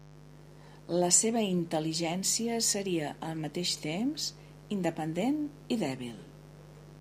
La seva intel·ligència seria al mateix temps independent i dèbil.